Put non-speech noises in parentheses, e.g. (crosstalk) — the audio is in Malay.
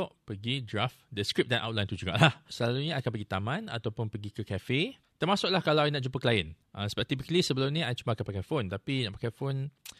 pergi draft the script dan outline tu jugalah. Selalunya akan pergi taman ataupun pergi ke kafe Termasuklah kalau I nak jumpa klien. Uh, sebab typically sebelum ni I cuma akan pakai phone tapi nak pakai phone (tsk)